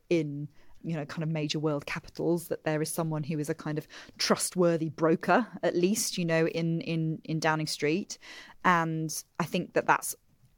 in you know, kind of major world capitals, that there is someone who is a kind of trustworthy broker, at least, you know, in in in Downing Street, and I think that that's